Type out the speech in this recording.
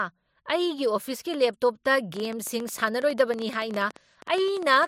ꯑꯩꯒꯤ ꯑꯣꯐꯤꯁꯀꯤ ꯂꯦꯞꯇꯣꯞꯇ ꯒꯦꯝꯁꯤꯡ ꯁꯥꯟꯅꯔꯣꯏꯗꯕꯅꯤ ꯍꯥꯏꯅ ꯑꯩꯅ